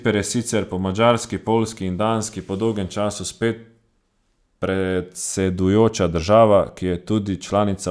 je sicer po Madžarski, Poljski in Danski po dolgem času spet predsedujoča država, ki je tudi članica